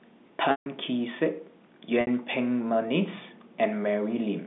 Tan Kee Sek Yuen Peng Mcneice and Mary Lim